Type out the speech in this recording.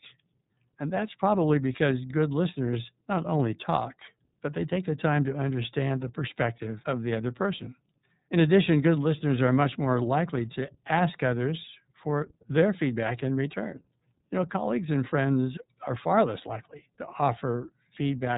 And that's probably because good listeners not only talk, but they take the time to understand the perspective of the other person. In addition, good listeners are much more likely to ask others for their feedback in return. You know, colleagues and friends are far less likely to offer feedback